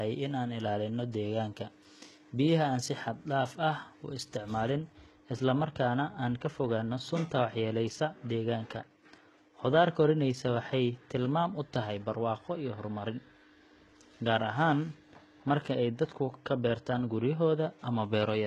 in aan ilaalinno deegaanka, biyaha aan si xad dhaaf ah u isticmaalin, isla markaana aan ka fogaanno sunta waxyeellaysa deegaanka. Khudaar koriinaysa waxay tilmaam u tahay barwaaqo iyo horumar, gaar ahaan marka ay dadku ka beertaan guryahooda ama beero yar